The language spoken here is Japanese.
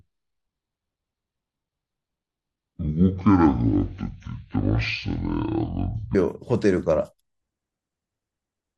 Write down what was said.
動けなくなったって言ってましたね。あの、病、ホテルから。